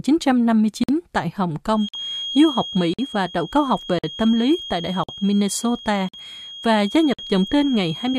1959 tại Hồng Kông, du học Mỹ và đậu cao học về tâm lý tại Đại học Minnesota và gia nhập dòng tên ngày 27 tháng